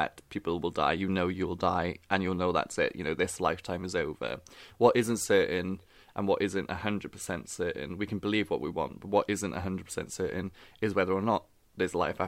fact people will die. You know you'll die, and you'll know that's it. You know this lifetime is over. What isn't certain and what isn't hundred percent certain, we can believe what we want, but what isn't hundred percent certain is whether or not there's life